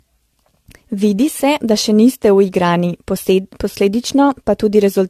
Vidi se, da še niste uigrani, posledično pa tudi